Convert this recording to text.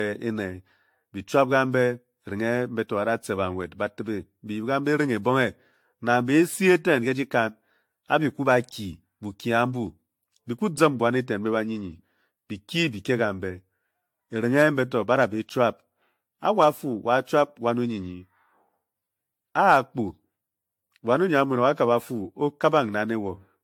ene, be chuap kambe, enenghe mbe to ba da tce ban nwed ba tyiebe, be yip kambe erenghe e-bonghe nang be esa e-tea ke djikan e-ke ku ba kyi bukyii a-mbu bi ku gziem buam e-ten mbe ba nyinyin, be kyi be kye kambe erenghe mbe ba da be e-chuap. a-wa a-fu wa chuap wan onyinyin, a-a-kpo wan onyinyin a-mu okabang na ne wo,